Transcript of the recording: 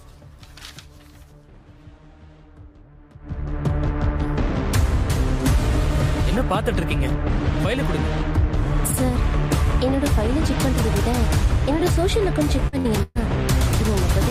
என்ன பார்த்துட்டு இருக்கீங்க ஃபைலை கொடுங்க சார் என்னோட ஃபைலை செக் பண்ணுறதை விட என்னோட சோஷியல் அக்கௌண்ட் செக் பண்ணீங்கன்னா இது உங்களை பற்றி